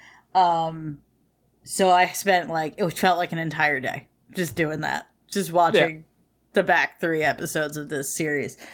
Um, so I spent like it felt like an entire day just doing that, just watching yeah. the back three episodes of this series.